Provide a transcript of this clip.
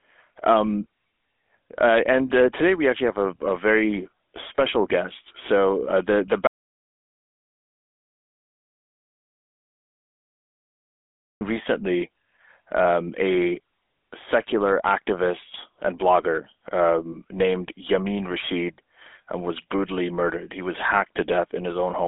Um, uh, and uh, today we actually have a, a very special guest. So uh, the the recently, um, a secular activist and blogger um, named Yameen Rasheed um, was brutally murdered. He was hacked to death in his own